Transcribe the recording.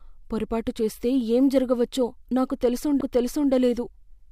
పొరపాటు చేస్తే ఏం జరగవచ్చో నాకు తెలిసుండ లేదు.